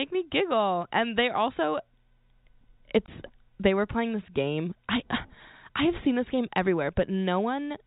make me giggle. And they're also it's they were playing this game. I I have seen this game everywhere, but no one